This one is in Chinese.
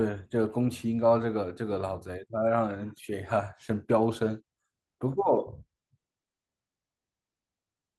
对，这个宫崎英高这个这个老贼，他让人血压升飙升。不过，